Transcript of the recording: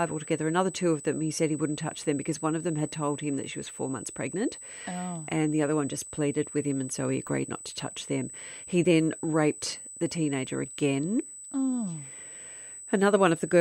altogether, another two of them, he said he wouldn't touch them because one of them had told him that she was four months pregnant. Oh. And the other one just pleaded with him, and so he agreed not to touch them. He then raped the teenager again. Oh. Another one of the